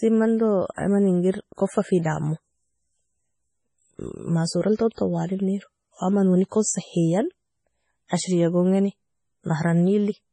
mando aman inger kofa fi damo, masoralton tawali nero, amanuniko sehina ashria gongini nahr alnieli.